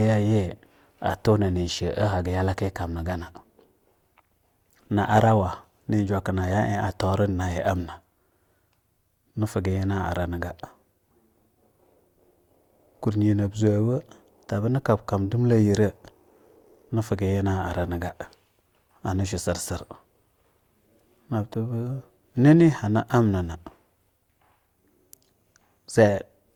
Kaleyaye a tuwona nishe ea hage a yalaka kamnigana niarawa nijwakina ya ie ataurina nyina amna nifugayena arranga kur nab zuwo tabuni ar kam dimla nyira ni fuga yena aragina nishu tsir sir nab tubu nani hana amnina zee